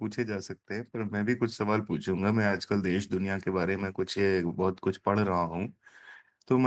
पूछे जा सकते हैं पर मैं भी कुछ सवाल पूछूंगा मैं आजकल देश दुनिया के बारे में कुछ ये बहुत कुछ पढ़ रहा हूँ तो